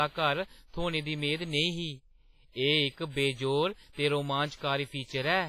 घर थ्होने दी मेद नेईं ही –एह् इक बेजोड़ ते रोमांचकारी फीचर